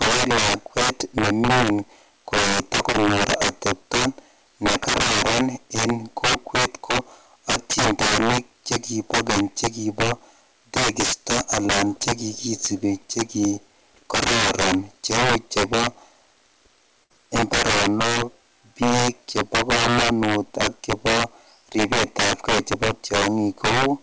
koyai lakwet nemingine koet ak konyor atepto ne kararan en kokwet ko atindonik che kibo keny che kibo tekisto ana che kikisibi che kikororon che u chebo imbaronok bik chebo komanut ak chebo ribet tap ke nebo tiongik kou